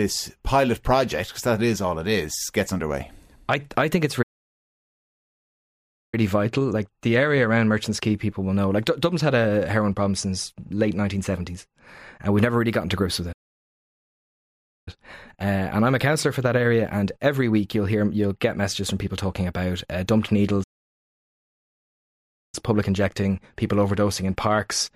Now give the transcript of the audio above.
this pilot project, because that is all it is, gets underway? I, I think it's really vital. Like the area around Merchants Quay, people will know. Like D- Dublin's had a heroin problem since late 1970s, and we've never really gotten to grips with it. Uh, and I'm a councillor for that area, and every week you'll hear you'll get messages from people talking about uh, dumped needles, public injecting, people overdosing in parks,